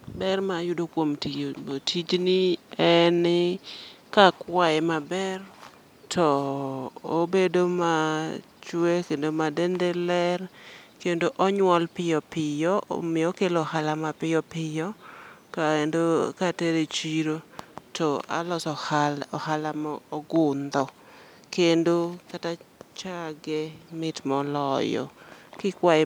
Ber ma ayudo kuom tiyo tijni en ni ka akwae maber to obedo machwe kendo ma dende ler kendo onyuol piyo piyo. Omiyo okelo ohala ma piyo piyo, kaendo katere chiro taloso ohala mogundho. Kendo kata chage mit moloyo, kikwae